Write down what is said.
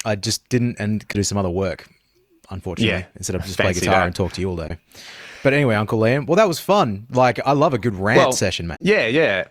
I just didn't, and because do some other work, unfortunately, yeah, instead of just play guitar that. and talk to you all day. but anyway, Uncle Liam, well, that was fun. Like I love a good rant well, session, mate. Yeah, yeah.